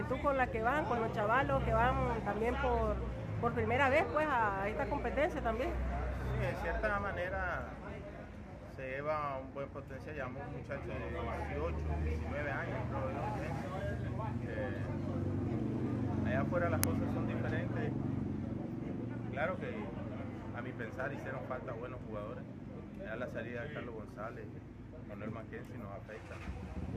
con la que van, con los chavalos que van también por, primera vez pues a esta competencia también. Sí, en cierta manera se lleva un buen potencial, llamó un muchacho de 18, 19 años, creo eh, allá afuera las cosas son diferentes. Claro que a mi pensar hicieron falta buenos jugadores. Ya la salida de Carlos González, Manuel Mackenzie nos afecta.